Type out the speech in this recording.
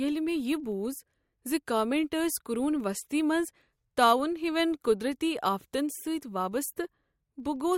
ییٚلہ مےٚ یہ بوز ز کامیٹ ٲسۍ قرون وسطی منز طاعون ہوین قدرتی آفتن سۭتۍ وابستہٕ، بہٕ گوس